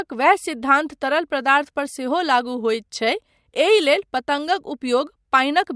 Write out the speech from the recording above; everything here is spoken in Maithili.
वैह सिद्धान्त तरल पदार्थ पर सेहो लागू होइत छै, एहि लेल पतंगक उपयोग पानिक